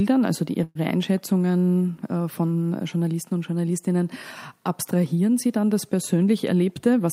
schildern, also die, Ihre Einschätzungen äh, von Journalisten und Journalistinnen, abstrahieren Sie dann das persönlich Erlebte, was